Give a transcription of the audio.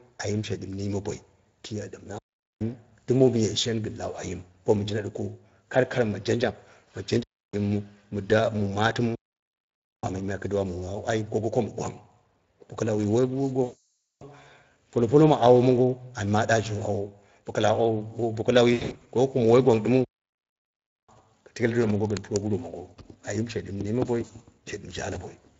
ayim she ɗɨm mima boi, kii yadda mina ɗɨm bo mu ye shen gɨn lau ayim bo ye jinda ɗoko karkat ma jang, ma jang yimmu, mu daw, mu ma tama mu amu yimai kibluwu mu wai ayim ko goko mɨ gwang, bo ka layi woi wo goko polopolok ma awomongo an ma da dungawo bo ka lau au bo ka lauyi ko goko mi woi gwang ɗɨmiu teele deren mong gɨn puroguru mongo, ayim she ɗɨm niime boi ayim she ɗɨm jale boi.